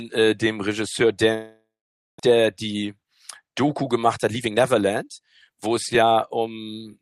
äh, dem Regisseur Dan der die Doku gemacht hat, Leaving Neverland wo es ja um